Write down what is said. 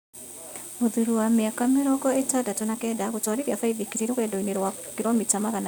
Mũthuri wa mĩaka mĩrongo ĩtandatũ na kenda gũtwarithia baithikiri rũgendo rwa kiromita magana